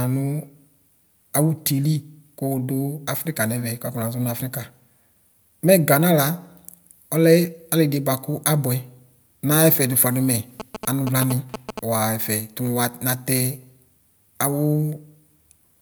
nʋ awʋtie li kʋ wʋdʋ afrika nɛmɛ kʋ wafɔ naʒo nʋ afrika mɛ gana la ɔlɛ alɩdɩ bʋakʋ abʋɛ naxɛfɛ dʋ fʋadʋ mɛ anʋvlanɩ waxɛfɛ tʋ wa natɛ awʋ